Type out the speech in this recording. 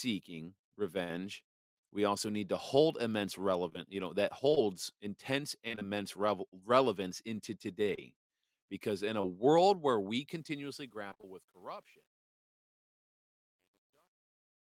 seeking revenge, we also need to hold immense relevant, you know, that holds intense and immense revel- relevance into today. Because in a world where we continuously grapple with corruption, and injustices, it's